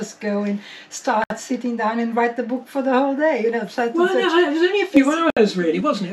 just go and start sitting down and write the book for the whole day. You know, well, such no, it was only a few hours really, wasn't it?